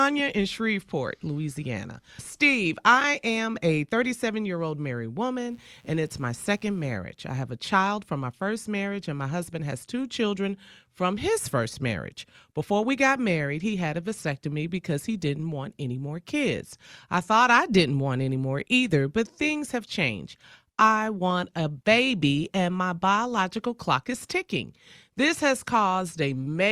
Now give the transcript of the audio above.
Tanya in Shreveport, Louisiana. Steve, I am a 37 year old married woman, and it's my second marriage. I have a child from my first marriage, and my husband has two children from his first marriage. Before we got married, he had a vasectomy because he didn't want any more kids. I thought I didn't want any more either, but things have changed. I want a baby and my biological clock is ticking. This has caused a